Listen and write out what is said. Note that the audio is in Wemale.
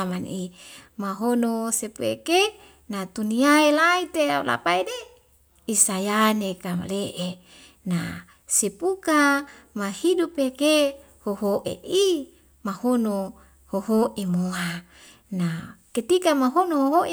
aman i mahono sepu yeke natuni yai lai te lapai de isayaneka male'e na sepuka mahidup eke hoho'e i'i mahono hoho'e moa na ketika mahono wa